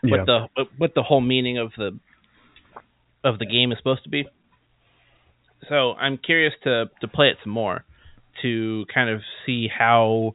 yeah. what the what the whole meaning of the of the game is supposed to be so i'm curious to to play it some more to kind of see how